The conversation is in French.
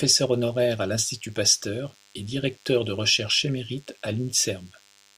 professeur honoraire à l'Institut Pasteur et directeur de recherche émérite à l'Inserm.